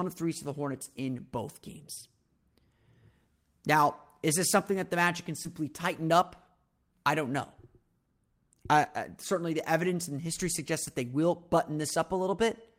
of threes to the Hornets in both games. Now, is this something that the Magic can simply tighten up? I don't know. I, I, certainly, the evidence and history suggests that they will button this up a little bit,